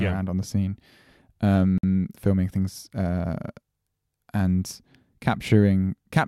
yeah. around on the scene, um, filming things uh, and capturing,